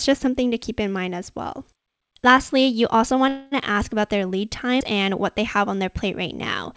just something to keep in mind as well. Lastly, you also want to ask about their lead times and what they have on their plate right now